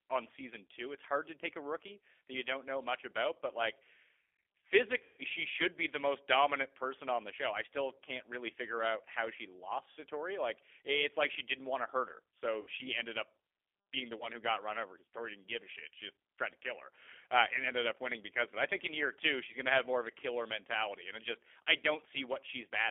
on season two. It's hard to take a rookie that you don't know much about, but like physically she should be the most dominant person on the show. I still can't really figure out how she lost to Tori. Like it's like she didn't want to hurt her, so she ended up being the one who got run over because Tori didn't give a shit. She just tried to kill her uh, and ended up winning because of it. I think in year two, she's going to have more of a killer mentality. And it just, I don't see what she's bad